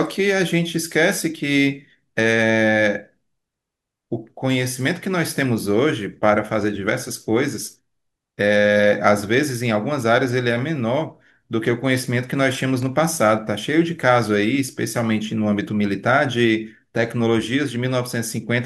que a gente esquece que é, o conhecimento que nós temos hoje para fazer diversas coisas é, às vezes, em algumas áreas, ele é menor do que o conhecimento que nós tínhamos no passado. Está cheio de caso aí, especialmente no âmbito militar, de tecnologias de 1950